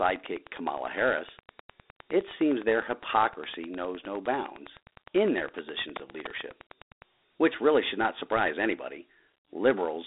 sidekick Kamala Harris, it seems their hypocrisy knows no bounds in their positions of leadership. Which really should not surprise anybody. Liberals